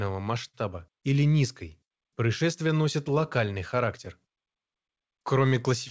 масштаба, или низкой. происшествие носит локальный характер. Кроме